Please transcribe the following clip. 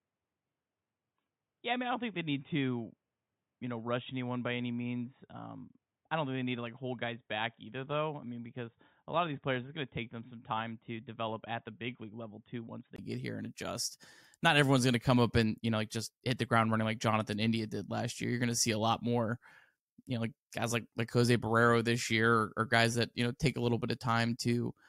Yeah, I mean, I don't think they need to you know, rush anyone by any means. Um, I don't think they need to like hold guys back either, though. I mean, because a lot of these players is going to take them some time to develop at the big league level too. Once they get here and adjust, not everyone's going to come up and you know like just hit the ground running like Jonathan India did last year. You're going to see a lot more, you know, like guys like like Jose Barrero this year, or, or guys that you know take a little bit of time to,